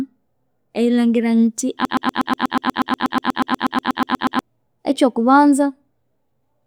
erilhangira nyithi ekyo kubanza